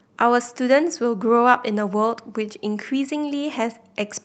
our students will grow up in a world which increasingly has